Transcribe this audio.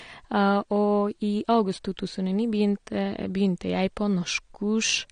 Og i august to tusen og ni begynte begynte jeg på norskkurs.